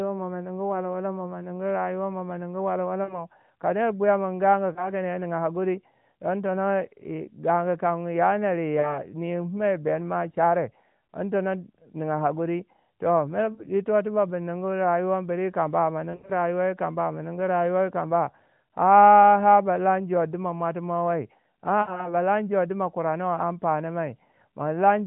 ningu walwala mo. ka ner buyanmin gangu kun nye ninga hakuri. digin tonon gangu kam ya ner niyengi fune bene ma shari. don tono ninga hakuri. Toh mer ito tiba ma ningu rayiwa bir yi kama bu ningu rayuwa bi kama bu ningu rayuwa bi kama, har- har- har ba lan jore di ma mwatinowai. a- balan jore du ma kuranu amfanumai, ma lan